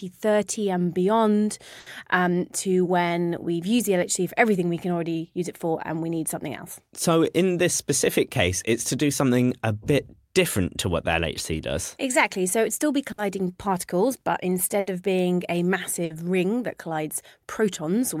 2030 and beyond, um, to when we've used the LHC for everything we can already use it for, and we need something else. So in this specific case, it's to do something a bit different to what the LHC does. Exactly. So it'd still be colliding particles, but instead of being a massive ring that collides protons,